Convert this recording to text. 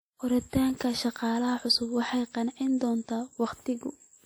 Qoritaanka shaqaale cusub waxay qaadan doontaa wakhti.